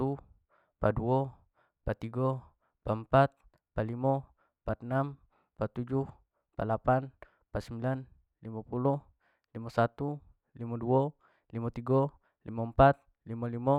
satu, empat duo, empat tigo, empat empat, empat limo, empat enam, empat tujuh, empat lapan, empat sembilan, limo puluh, limo satu, limo duo, limo tigo, limo empat, limo limo,